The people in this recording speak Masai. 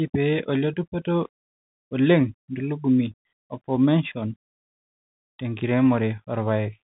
pee ole dupoto oleng entulugumi e "aforementioned" te enkiremore oorpaek